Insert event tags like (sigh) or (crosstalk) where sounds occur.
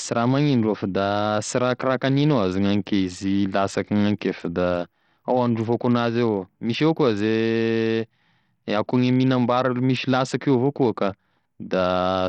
sy raha magnino rô fa da sy raha koa raha kanignao aza gnanike izy lasaky gnanike ao handraofako anazy avao misy avao koa ze, (hesitation) akoa gne mihinambara aza misy lasaky io avao koa ka